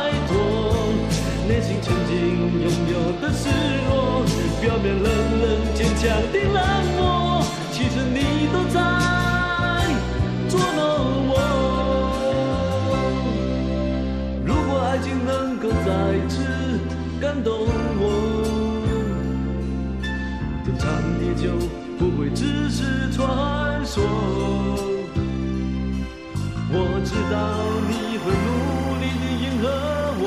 脱，内心曾经拥有的失落，表面冷冷坚强的冷漠，其实你都在捉弄我。如果爱情能够再次感动。我知道你会努力地迎合我，